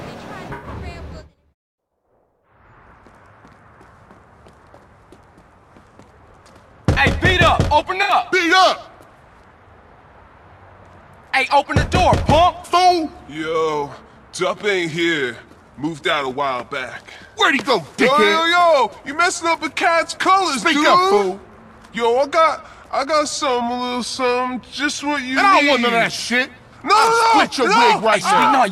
Hey, B Dup! Open up! B Dup! Hey, open the door, punk! Fool! Yo, Dup ain't here. Moved out a while back. Where'd he go, dickhead? Yo, yo, yo! You messing up the cat's colors, Speak dude! Speak up, fool! Yo, I got, I got some, a little something, just what you and need. I don't want none of that shit. No, no, no, split your no, wig right now. No,